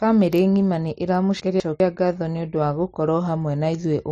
Famĩrĩ ngima nĩ iramũcokeria ngatho nĩũndũ wa gũkorũo hamwe na ithuĩ